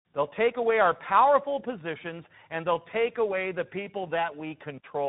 They'll take away our powerful positions and they'll take away the people that we control.